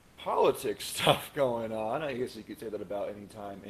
politics stuff going on. I guess you could say that about any time,